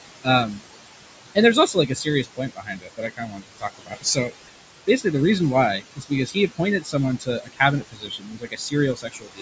um, and there's also like a serious point behind it that I kind of wanted to talk about. So basically the reason why is because he appointed someone to a cabinet position that was like a serial sexual